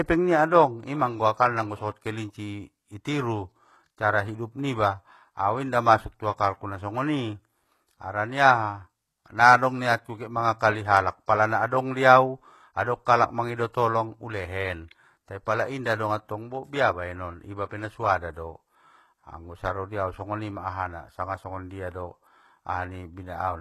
epeng nia adong ima anggo akalna anggo songon kelinci i tiru, cara hidup niba! Au inda masuk i akalku na songoni!, harani aha? Nadong niatku get mangakali kalak pala na adong diau, adong kalak mangido tolong, ulehen! Te pala inda adong tong bia baenon iba pe nasuada do, anggo saro diau songonima ahana sanga songondia do aha ni bina aon,